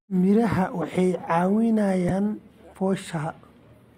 Miraha waxay caawiyaan foosha.